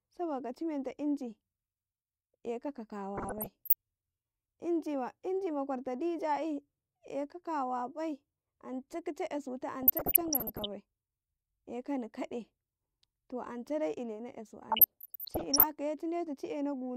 saboka ci amenta inji eka ka kawa bai inji ma kwarta dija'i eka kawa bai ance kuce ''yasuta, ance ganka bai ekani kaɗe to ance de ilena ''yasu ayn ci ilakaye cidetu ci ena gunau